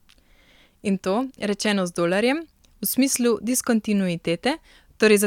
In to, rečeno z Dolarjem, v smislu diskontinuitete, torej za